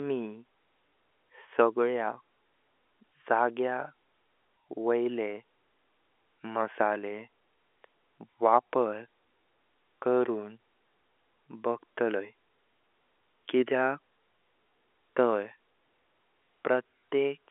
आमि सगळ्या जागा वैले मसाले वापर करून बघतालय किद्याक तर पत्रेक